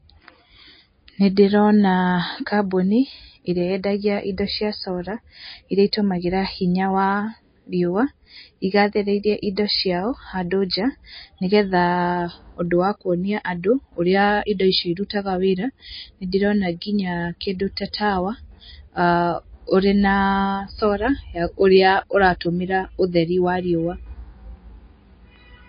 Nĩ ndĩrona kambuni ĩrĩa yendagia indo cia cora iria itũmagĩra hinya wa riũa, igathĩrĩirie indo ciao handũ nja nĩgetha ũndũ wa kuonia andũ ũrĩa indo ici irutaga wĩra. Nĩ ndĩrona nginya kĩndũ ta tawa ũrĩ na cora ũrĩa ũratũmĩra ũtheri wa riũa.